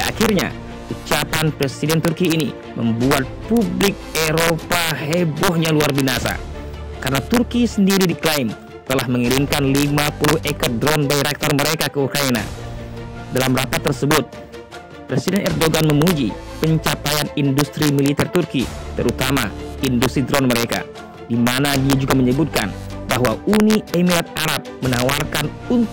akhirnya ucapan Presiden Turki ini membuat publik Eropa hebohnya luar binasa. Karena Turki sendiri diklaim telah mengirimkan 50 ekor drone Bayraktar mereka ke Ukraina. Dalam rapat tersebut, Presiden Erdogan memuji pencapaian industri militer Turki, terutama industri drone mereka di mana dia juga menyebutkan bahwa Uni Emirat Arab menawarkan untuk